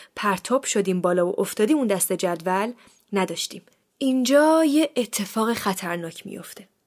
پرتاب شدیم بالا و افتادیم اون دست جدول نداشتیم اینجا یه اتفاق خطرناک میفته